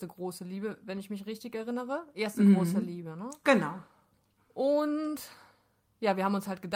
große Liebe, wenn ich mich richtig erinnere. Erste mhm. große Liebe, ne? Genau. Und ja, wir haben uns halt